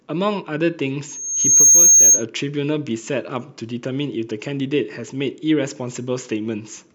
among other things he proposed that a tribunal be set up to determine if the candidate has made irresponsible statements